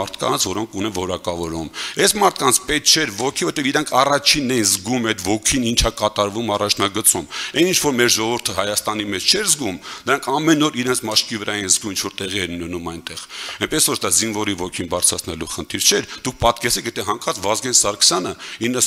մարդկանց, որոնք ունեն որակավորում։ Այս մարդկանց պետք չէր ոգի, որտեղ իրենք առաջինն են զգում այդ ոգին ինչա կատարվում առաջնագծում։ Այն ինչ որ մեր ժողովուրդը Հայաստանի մեջ չէր զգում, նրանք ամեն օր իրենց մաշկի վրա են զգում ինչ որ տեղեր ունենում այնտեղ։ Այնպես որ դա զինվորի ոգին բարձրացնելու խնդիր չէր, դուք պատկես կասի, գիտե հանկարծ Վազգեն Սարգսյանը